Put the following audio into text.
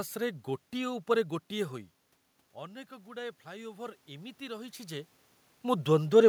ଗୋଟିଏ ଉପରେ ଗୋଟିଏ ହୋଇ ଅନେକଗୁଡ଼ାଏ ଫ୍ଲାଇଓଭର ଏମିତି ରହିଛି ଯେ ମୁଁ ଦ୍ୱନ୍ଦ୍ୱରେ